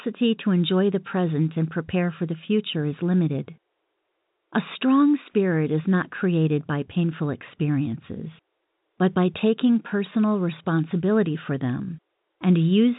to enjoy the present and prepare for the future is limited. A strong spirit is not created by painful experiences, but by taking personal responsibility for them and using